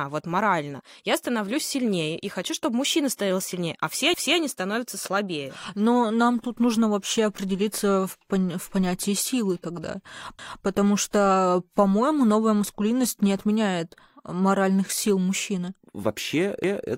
вот морально. Я становлюсь сильнее и хочу, чтобы мужчина становился сильнее, а все они становятся слабее. Но нам тут нужно вообще определиться в, пон- в понятии силы тогда, потому что, по-моему, новая маскулинность не отменяет моральных сил мужчины. Вообще